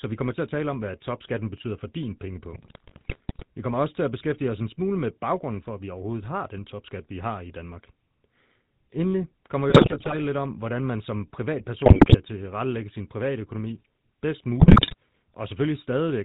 vi kommer til at tale om, hvad topskatten betyder for din pengepunkt. Vi kommer også til at beskæftige os en smule med baggrunden for, at vi overhovedet har den topskat, vi har i Danmark. Endelig kommer vi også til at tale lidt om, hvordan man som privatperson kan tilrettelægge sin private økonomi bedst muligt, og selvfølgelig stadigvæk